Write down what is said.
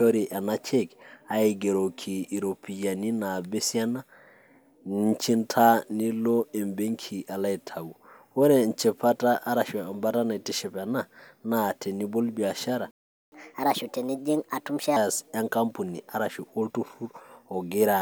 ena cheque, aigeroki iropiyiani naaba esiana, ninchinta nilo ebenki alo aitau. Ore enchipata arashu ebata naitiship ena, naa tenibol biashara, arashu tenijing' atum shares enkampuni arashu olturrur ogira